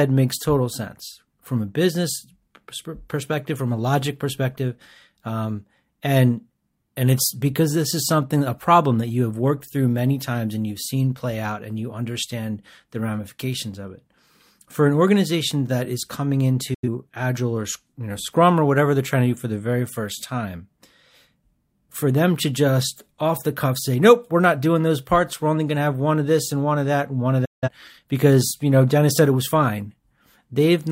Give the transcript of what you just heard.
makes total sense from a business perspective, from a logic perspective, um, and and it's because this is something a problem that you have worked through many times and you've seen play out and you understand the ramifications of it. For an organization that is coming into Agile or you know Scrum or whatever they're trying to do for the very first time, for them to just off the cuff say, nope, we're not doing those parts. We're only going to have one of this and one of that and one of because, you know, Dennis said it was fine they've